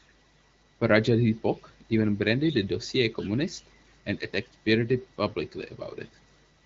Prajadhipok even branded the dossier "communist" and attacked Pridi publicly about it.